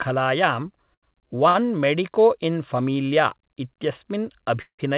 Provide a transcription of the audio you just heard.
Un Medico in Famiglia इत्यस्मिन् अभिनयम्